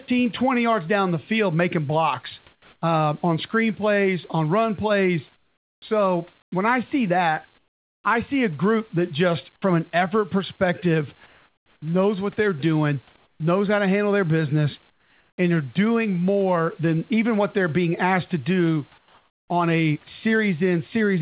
15, 20 yards down the field making blocks uh, on screen plays, on run plays. So when I see that, I see a group that just from an effort perspective knows what they're doing, knows how to handle their business, and are doing more than even what they're being asked to do on a series in, series